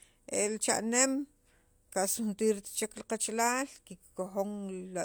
el cha'neem qast juntirt chek kachalaal kikojon li